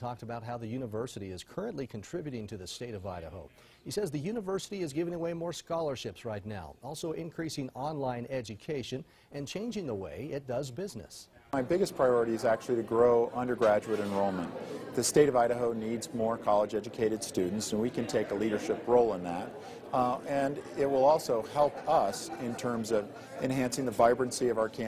talked about how the university is currently contributing to the state of Idaho. He says the university is giving away more scholarships right now, also increasing online education and changing the way it does business. My biggest priority is actually to grow undergraduate enrollment. The state of Idaho needs more college educated students, and we can take a leadership role in that. Uh, and it will also help us in terms of enhancing the vibrancy of our